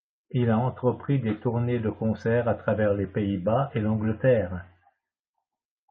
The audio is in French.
Il a entrepris des tournées de concerts à travers les Pays-Bas et l'Angleterre.